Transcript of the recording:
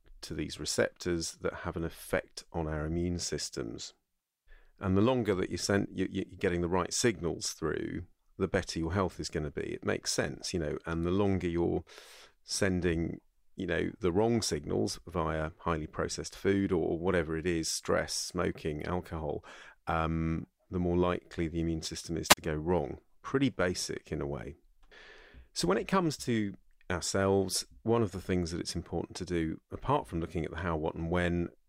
to these receptors that have an effect on our immune systems. And the longer that you send, you're getting the right signals through, the better your health is going to be. It makes sense, you know, and the longer you're sending you know the wrong signals via highly processed food or whatever it is stress smoking alcohol um, the more likely the immune system is to go wrong pretty basic in a way so when it comes to ourselves one of the things that it's important to do apart from looking at the how what and when